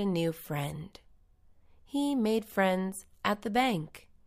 a new friend. He made friends at the bank.